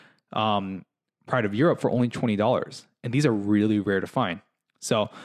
um, Pride of Europe for only twenty dollars, and these are really rare to find. So